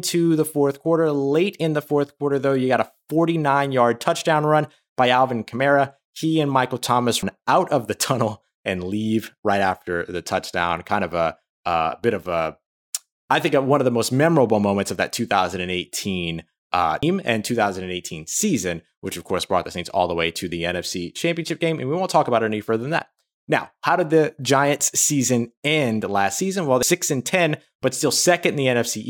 into the fourth quarter. Late in the fourth quarter, though, you got a 49 yard touchdown run by Alvin Kamara. He and Michael Thomas run out of the tunnel and leave right after the touchdown. Kind of a, a uh, bit of a I think uh, one of the most memorable moments of that 2018 uh, team and 2018 season, which of course brought the Saints all the way to the NFC Championship game. And we won't talk about it any further than that. Now, how did the Giants season end last season? Well, they 6 and 10, but still second in the NFC